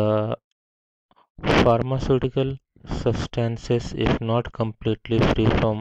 the pharmaceutical substances if not completely free from